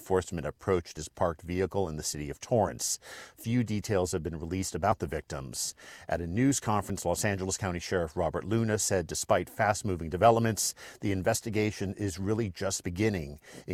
enforcement approached his parked vehicle in the city of Torrance. Few details have been released about the victims. At a news conference, Los Angeles County Sheriff Robert Luna said despite fast moving developments, the investigation is really just beginning,